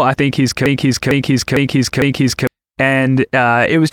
I think his And uh, it was